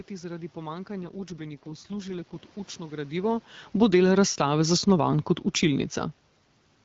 letih zaradi pomanjkanja učbenikov služile kot učno gradivo, bo del razstave zasnovan kot učilnica.